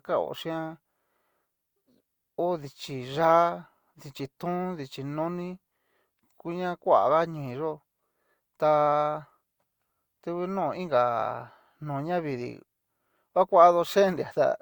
kao chian ho dichí yá'a, dichí tón dichi noni, ku ña kuaga ñoin yó, ta angu no inka no ña vidii ngua kua'a tu yendria ta